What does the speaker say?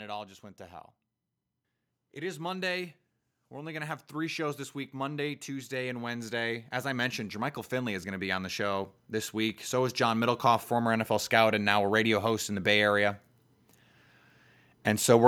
it all just went to hell. It is Monday. We're only going to have three shows this week Monday, Tuesday, and Wednesday. As I mentioned, Jermichael Finley is going to be on the show this week. So is John Middlekauff, former NFL scout and now a radio host in the Bay Area. And so we're